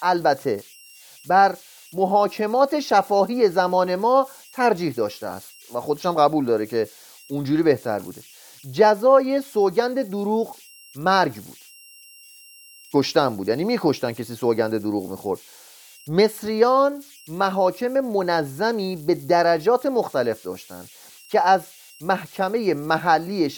البته بر محاکمات شفاهی زمان ما ترجیح داشته است و خودش هم قبول داره که اونجوری بهتر بوده جزای سوگند دروغ مرگ بود کشتن بود یعنی میکشتن کسی سوگند دروغ میخورد مصریان محاکم منظمی به درجات مختلف داشتند که از محکمه محلی